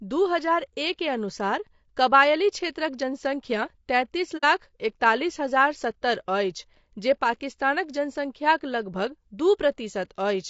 दू हजार ए के अनुसार कबायली क्षेत्रक जनसंख्या तैंतिस लाख एकतालीस हजार सत्तर अछि जे पाकिस्तानक जनसंख्याक लगभग दू प्रतिशत अछि।